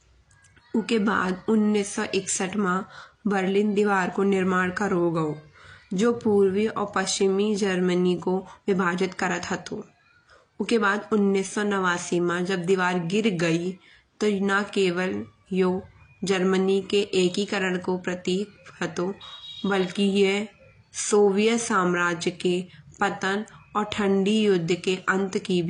उके बाद उन्नीस सौ इकसठ मा बर्लिन दीवार को निर्माण करो गओ। जो पूर्वी और पश्चिमी जर्मनी को विभाजित करत हतो। उके बाद उन्नीस सौ नवासी मा जब दीवार गिर गई। तो ना केवल यो जर्मनी के एकीकरण को प्रतीक हतो बल्कि यह सोवियत सम्राज्य के पतन और ठंडी युद्ध के अंत की